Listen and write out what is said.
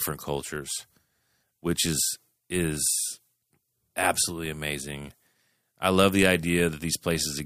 different cultures, which is is absolutely amazing. I love the idea that these places